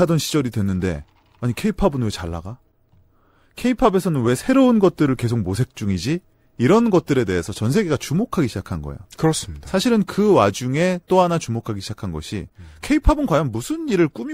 하던 시절이 됐는데 아니 케이팝은 왜 잘 나가? 케이팝에서는 왜 새로운 것들을 계속 모색 중이지? 이런 것들에 대해서 전 세계가 주목하기 시작한 거예요. 그렇습니다. 사실은 그 와중에 또 하나 주목하기 시작한 것이 케이팝은 과연 무슨 일을 꾸미고